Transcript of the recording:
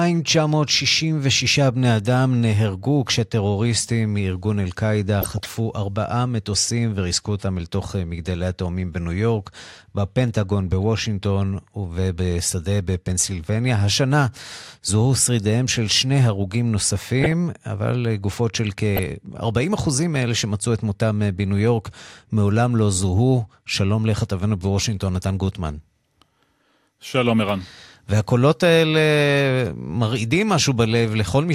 2,966 בני אדם נהרגו כשטרוריסטים מארגון אל-קאעידה חטפו ארבעה מטוסים וריסקו אותם אל תוך אה, מגדלי התאומים בניו יורק, בפנטגון בוושינגטון ובשדה בפנסילבניה. השנה זוהו שרידיהם של שני הרוגים נוספים, אבל אה, גופות של כ-40% מאלה שמצאו את מותם אה, בניו יורק מעולם לא זוהו. שלום לכתבנו בוושינגטון, נתן גוטמן. שלום, ערן. והקולות האלה מרעידים משהו בלב. לכל מי